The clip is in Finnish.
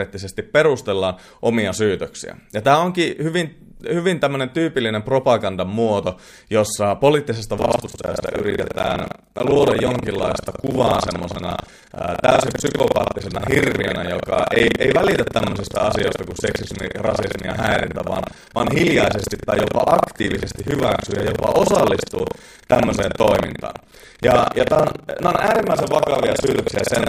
konkreettisesti perustellaan omia syytöksiä. Ja tämä onkin hyvin hyvin tämmöinen tyypillinen propagandan muoto, jossa poliittisesta vastustajasta yritetään luoda jonkinlaista kuvaa semmoisena täysin psykopaattisena hirviönä, joka ei, ei välitä tämmöisistä asioista kuin seksismi, rasismi ja häirintä, vaan, vaan hiljaisesti tai jopa aktiivisesti hyväksyy ja jopa osallistuu tämmöiseen toimintaan. Ja, ja tämä on, nämä on äärimmäisen vakavia syytöksiä sen